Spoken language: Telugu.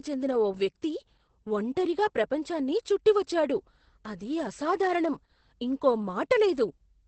చెందిన ఓ వ్యక్తి ఒంటరిగా ప్రపంచాన్ని చుట్టివచ్చాడు. అది అసాధారణం, ఇంకో మాట లేదు!